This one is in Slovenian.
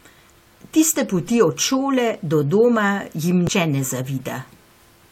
Tiste poti od šole do doma jim nihče ne zavida.